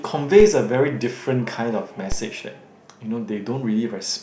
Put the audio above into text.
convey a very different kind of message that you know they don't really respect